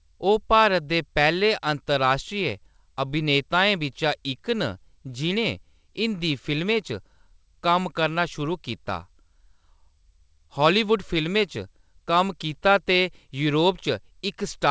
ओह्‌‌ भारत दे पैह्‌‌‌ले अंतर्राष्ट्रीय अभिनेताएं बिच्चा इक न जि'नें हिंदी फिल्में च कम्म करना शुरू कीता, हालीवुड फिल्में च कम्म कीता ते योरप च इक